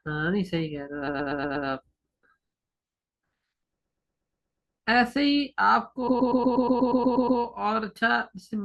हाँ नहीं सही कह रहे हो आप ऐसे ही आपको और अच्छा जैसे